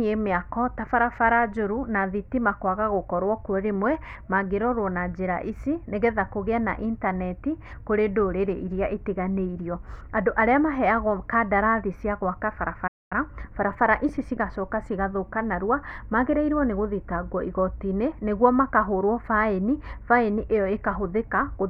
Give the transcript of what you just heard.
mĩako ta barabara njũru na thitima kwaga gũkorwo kuo rĩmwe, mangĩrorwo na njĩra ici, nĩgetha kugĩe na interneti, kũrĩ ndũrĩrĩ iria itiganĩirio. Andu arĩa maheagwo kandarathi cia gwaka barabara, barabara ici igacoka igathũka narua, magĩrĩirwo nĩ gũthitangwo igotinĩ, nĩguo makahũrwo baĩni, baĩni ĩyo ĩkahũthĩka